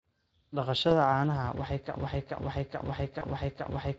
Dhaqashada caanaha ka